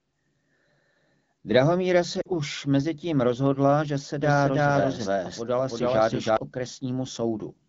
Drahomíra se už mezi tím rozhodla, že se dá rozvést a podala si žádost k okresnímu soudu.